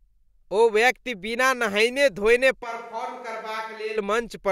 ओ व्यक्ति बिना नहयने धोने परफॉर्म करबाक लेल मञ्च